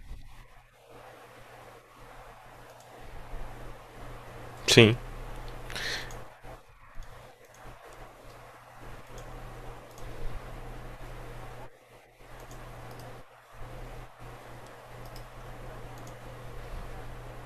sim.